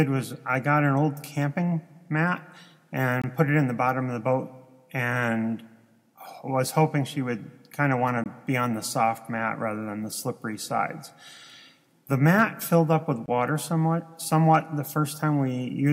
was I got an old camping mat and put it in the bottom of the boat and was hoping she would kind of want to be on the soft mat rather than the slippery sides. The mat filled up with water somewhat, somewhat the first time we used